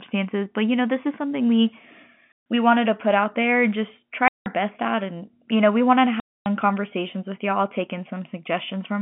circumstances. But you know, this is something we we wanted to put out there and just try best out and you know, we wanted to have fun conversations with y'all, take in some suggestions from